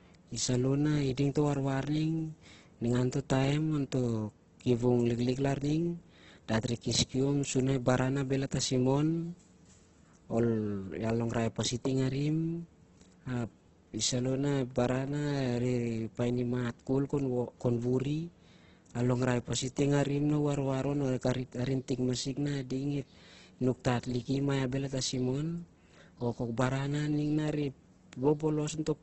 I- saloh na ningan toh taem ontoh kivung liklik larning, dat reh khes kiam sur na ep baran na bhel ah tasimon al longrai pasi ting arim. Api saloh na ep baran na areh tol panai khon wuri ap warwaron o arin tik masik nah i warwar o inuk pasi. o khok baran na areh